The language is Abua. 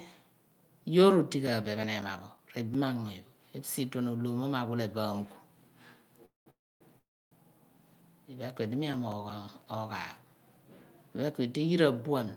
yoor odi ghan bo ephen ehma pho r'ibamanmuny pho ohlom mo mo awile bo amugh iphen ku idi mi amoogh oghaaph iphen ku idi yira abuan